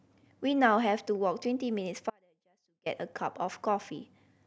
we now have to walk twenty minutes farther get a cup of coffee